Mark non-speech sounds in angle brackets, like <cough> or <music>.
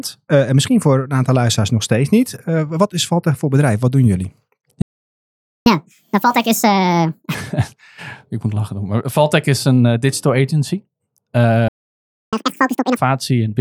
en misschien voor een aantal luisteraars nog steeds niet. wat is Valtech voor bedrijf? Wat doen jullie? Ja, nou, Valtech is. <laughs> ik moet lachen, maar Valtech is een digital agency. Eh, echt gefocust op innovatie en